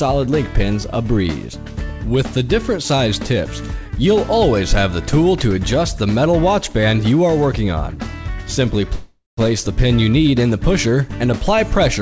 solid link pins a breeze. With the different size tips, you'll always have the tool to adjust the metal watch band you are working on. Simply place the pin you need in the pusher and apply pressure